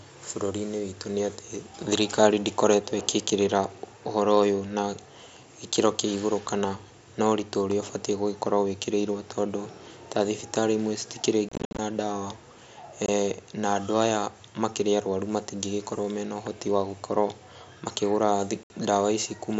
bũrũri-inĩ witũ nĩ atĩ thirikari ndĩkoretwo ĩgĩkĩrĩra ũhoro ũyũ na gĩkĩro kĩa igũrũ kana na ũritũ ũrĩa ũbatiĩ gũgĩkorwo wĩkĩrĩirwo, tondũ ta thibitarĩ imwe citikĩrĩ nginya na ndawa na andũ aya makĩrĩ arwaru matingĩgĩkorwo marĩ na ũhoti wa gũkorwo makĩgũra ndawa ici kuma